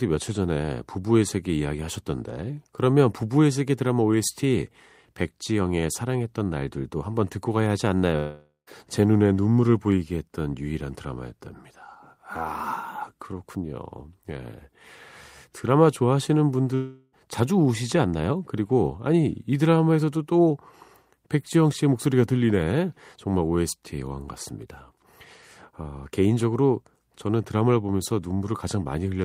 며칠 전에 부부의 세계 이야기 하셨던데 그러면 부부의 세계 드라마 OST 백지영의 사랑했던 날들도 한번 듣고 가야 하지 않나요? 제 눈에 눈물을 보이게 했던 유일한 드라마였답니다. 아 그렇군요. 예. 드라마 좋아하시는 분들은 자주 우시지 않나요? 그리고 아니 이 드라마에서도 또 백지영 씨의 목소리가 들리네. 정말 OST 의왕 같습니다. 어, 개인적으로 저는 드라마를 보면서 눈물을 가장 많이